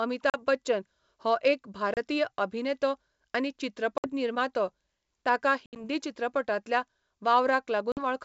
अमिताभ बच्चन हो एक भारतीय अभिनेतो आनी चित्रपट निर्मातो, ताका हिंदी चित्रपटांतल्या वावराक लागून वळखतात.